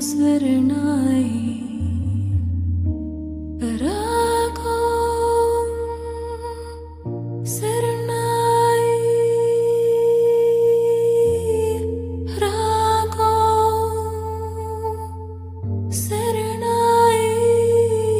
स्वर्ण